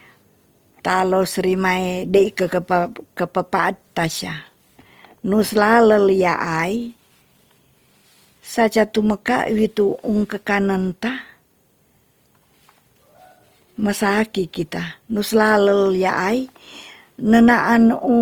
talos rimai dei kekepel kepe paat ta sya. nu slalel yaai saca tumeka witu un kekanen ta mesaki kita. nu slalel yaai nenaan